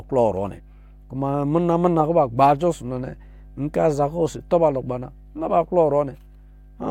klɔ ruwɔ nnɛ, kuma muna-muna kɔ ba gbacɔ ɔsɔ̄ nnɛ nkɔ̄ za kɔ̄ oh a tɔba lugba nna naaba aklɔ rw nnɛ